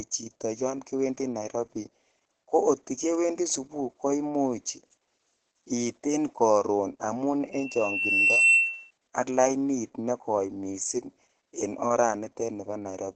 yoon kewendi Nairobi ko kotikewendi subui ko imuch iit en koron amun en chong'indo ak lainit nekoi mising en oranitet nibo Nairobi